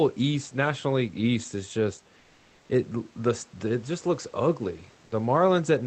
East National League East is just it the it just looks ugly. The Marlins at